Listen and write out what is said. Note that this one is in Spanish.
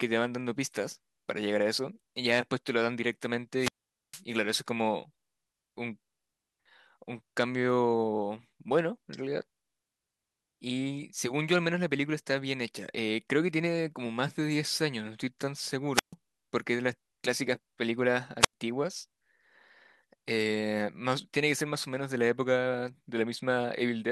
te van dando pistas para llegar a eso, y ya después te lo dan directamente y claro, eso es como un, un cambio bueno, en realidad, Y según yo, al menos la película está bien hecha. Eh, creo que tiene como más de 10 años, no estoy tan seguro, porque es de las clásicas películas antiguas. Eh, más, tiene que ser más o menos de la época de la misma Evil Dead,